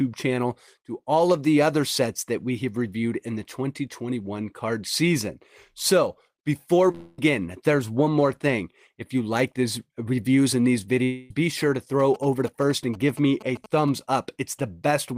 channel to all of the other sets that we have reviewed in the 2021 card season. So before we begin, there's one more thing. If you like these reviews and these videos, be sure to throw over to first and give me a thumbs up. It's the best way